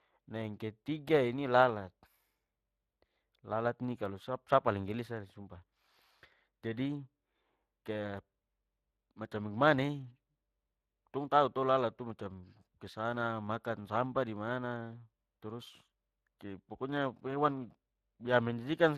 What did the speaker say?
Nah, yang ketiga ini lalat. Lalat ini kalo sa sa- paling geli saya sumpah! Jadi, kaya macam bagaimana e? Tong tau to lalat to? Macam kesana makan sampah dimana, trus ke pokoknya hewan ya menjijikkan